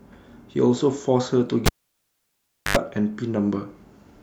he also forced her to give card and pin number